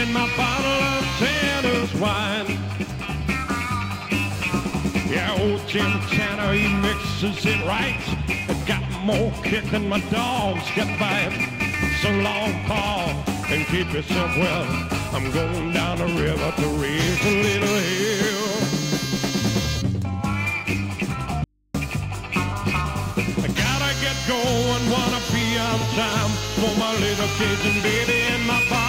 and my bottle of Tanner's wine. Yeah, old Jim Tanner, he mixes it right. I've got more kick than my dogs get by. So long, Paul, and keep yourself well. I'm going down the river to raise a little hill. I gotta get going, wanna be on time for my little Cajun baby and my